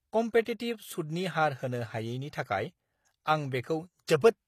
competitive सुदनि हार होनो हायैनि थाखाय आं बेंखौ जोबोद